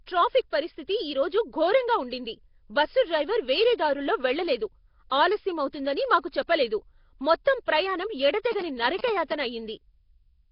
Traffic పరిస్థితి ఈరోజు ఘోరంగా ఉండింది. బస్సు డ్రైవర్ వేరే దారుల్లో వెళ్ళలేదు, ఆలస్యం అవుతుందని మాకు చెప్పలేదు, మొత్తం ప్రయాణం ఎడతెగని నరక యాతన అయ్యింది.